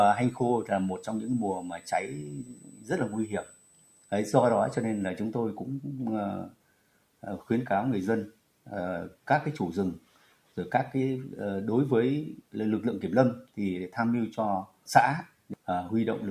hanh khô là một trong những mùa mà cháy rất là nguy hiểm. Đấy, do đó cho nên là chúng tôi cũng ờ, ờ, khuyến cáo người dân, ờ, các cái chủ rừng rồi các cái đối với lực lượng kiểm lâm thì tham mưu cho xã huy động